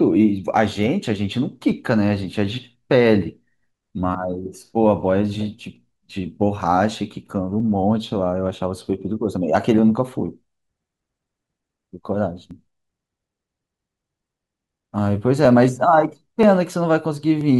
e a gente, a gente não quica, né? A gente é de pele, mas, pô, a boia de, de, de borracha quicando um monte lá, eu achava super perigoso também. Aquele eu nunca fui. Que coragem. Ai, pois é, mas ai, que pena que você não vai conseguir vir.